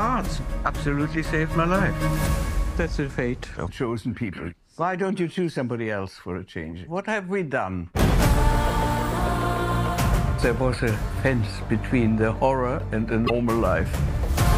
guards. Absolutely saved my life. That's the fate of chosen people. Why don't you choose somebody else for a change? What have we done? There was a fence between the horror and the normal life.